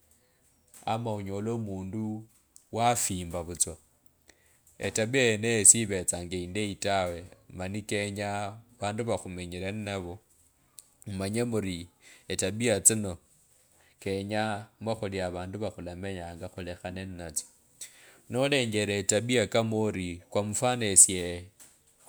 ama onyole omundu wafimba vutsa. Etabiya yeneyo siyivetsa indeyi tawe mani kenya avandu vakhumenyire ninavo mmanye muri etabiya tsino kenya mushuli avandu vakhulamenyanga khulekhana ninetsyo nolenjele etabiya kama ori kwa mfano esye